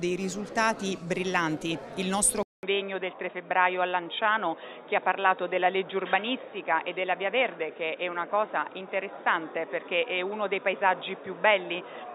dei risultati brillanti. Il nostro convegno del 3 febbraio a Lanciano che ha parlato della legge urbanistica e del della Via Verde che è una cosa interessante perché è uno dei paesaggi più belli